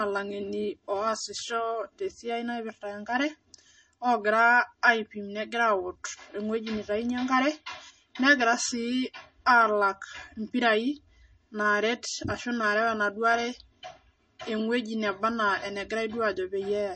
ilangeni ooudu enkare negira sii aapik impapi meterewa enaduoo wueji naifaa neyae enaduoo are